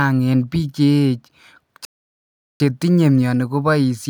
en pik cheech chetinye mioni kopoisien